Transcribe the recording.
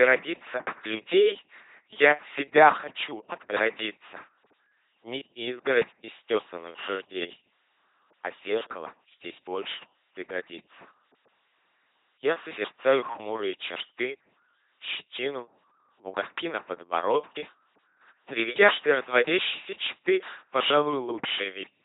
отгородиться от людей, я от себя хочу отгородиться. Не изгородь из тесанных жердей, а зеркало здесь больше пригодится. Я созерцаю хмурые черты, щетину, бугорки на подбородке. Трильяж для разводящейся читы, пожалуй, лучший вид